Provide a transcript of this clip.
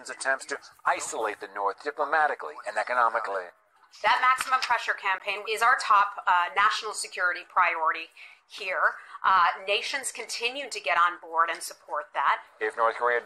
attempts to isolate the North diplomatically and economically. That maximum pressure campaign is our top uh, national security priority here. Uh, nations continue to get on board and support that. If North Korea